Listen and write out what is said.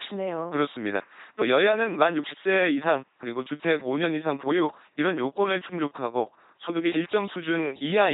주네요. 그렇습니다. 또 여야는 만 60세 이상 그리고 주택 5년 이상 보유 이런 요건을 충족하고 소득의 일정 수준 이하인